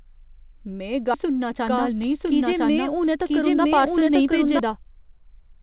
में सुनना चाह्न्नां की जे में हुनै तक्कर उं'दा पार्सल नेईं भेजे दा ।